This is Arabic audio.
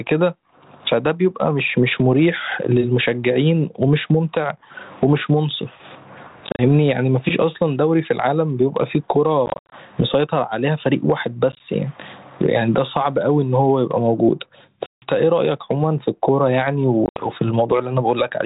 كده فده بيبقى مش مش مريح للمشجعين ومش ممتع ومش منصف فاهمني يعني مفيش اصلا دوري في العالم بيبقى فيه كرة مسيطر عليها فريق واحد بس يعني يعني ده صعب قوي ان هو يبقى موجود ايه رأيك عموما في الكورة يعني و- وفي الموضوع اللي انا بقول لك عليه